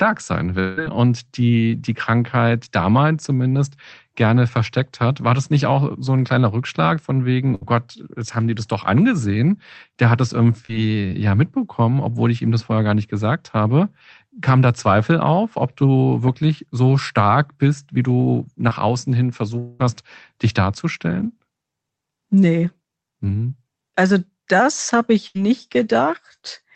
stark sein will und die die Krankheit damals zumindest gerne versteckt hat. War das nicht auch so ein kleiner Rückschlag von wegen, oh Gott, jetzt haben die das doch angesehen? Der hat das irgendwie ja mitbekommen, obwohl ich ihm das vorher gar nicht gesagt habe. Kam da Zweifel auf, ob du wirklich so stark bist, wie du nach außen hin versucht hast, dich darzustellen? Nee. Mhm. Also das habe ich nicht gedacht.